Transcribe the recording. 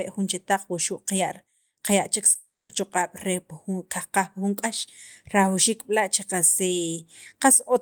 jun chetaq wuxu' xa' qay qaya' richoq'ab' re jun qajqaj pi jun k'ax rajawxiik b'la' qas qas otz